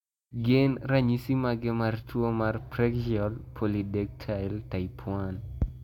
Gin ranyisi mage mar tuo mar Preaxial polydactyly type 1?